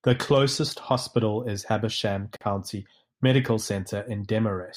The closest hospital is Habersham County Medical Center in Demorest.